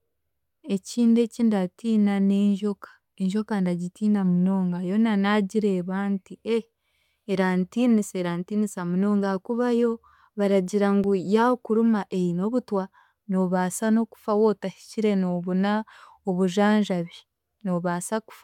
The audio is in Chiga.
Ekindi ekindatiina n'enjoka. Enjoka ndagitiina munonga yo na naagireeba nti ee eraantinisa erantiinisa munonga ahakuba yo baragira ngu yaakuruma eine obutwa noobaasa n'okufa wootahikire noobona obujanjabi noobaasa kufa